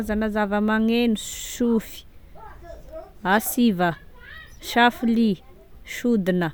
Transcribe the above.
zava-magneno sofy: asiva, safily, sodina